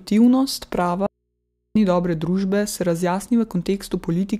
Konstitutivnost prava dobre družbe se razjasni v kontekstu politike